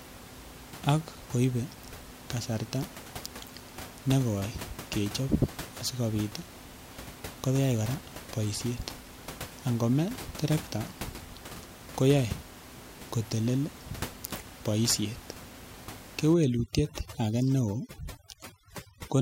ak koibei kasarta nekoi kechob asikobit koyainkora boishet ngome terekta koyoe kotelel boishet kewelutyet ake neo ko